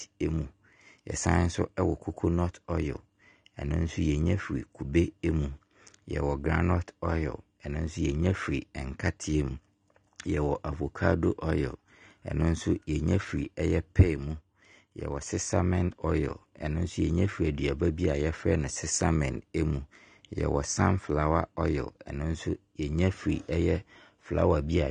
ɛmu. Yɛsan nso ɛwɔ coconut oil. Ɛno nso yɛnya firi kube ɛmu. Yɛwɔ groundnut oil ɛno nso yɛnya firi ɛkateɛ mu. Yɛwɔ avocado oil. Ɛno nso yɛnya ɛfiri ɛyɛ pear mu. Yɛwɔ sesame oil. Ɛno nso yɛnya firi aduaba bi a yɛfrɛ no sesame ɛmu. Yɛwɔ sunflower oil. Ɛno nso yɛnya firi ɛyɛ flower bi a